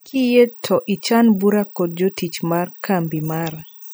Kiyie to ichan bura kod jotich mar kambi mara